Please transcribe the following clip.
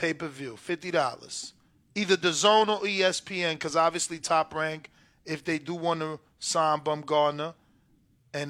pay per view. Fifty dollars, either DAZN or ESPN, because obviously Top Rank, if they do want to sign Baumgardner, and